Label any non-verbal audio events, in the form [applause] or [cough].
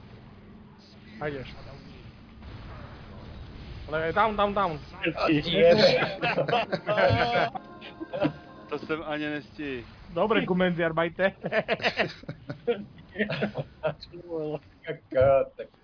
A ideš. Ale down, down, down. [laughs] To som ani nestí. Dobre, kumenziar, Tak